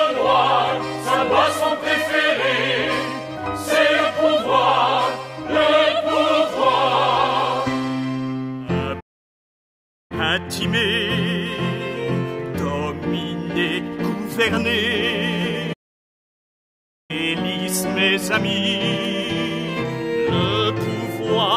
noir, sa boisson préférée, c'est le pouvoir, le pouvoir. intimée, dominer, gouverner, délice mes amis